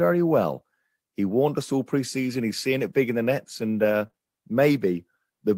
very well he warned us all preseason. He's seeing it big in the nets, and uh, maybe the